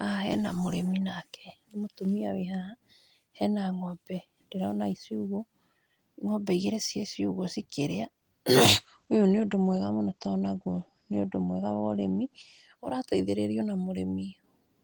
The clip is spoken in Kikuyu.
Haha hena mũrĩmi nake nĩ mũtumia wĩ haha, hena ngombe ndĩrona i ciugũ, ngombe igĩrĩ ci ciugũ cikĩrĩa ,ũyũ nĩ ũndũ mwega tondũ nagwo nĩ ũndũ mwega ũrĩmi, ũrateithĩrĩria ona mũrĩmi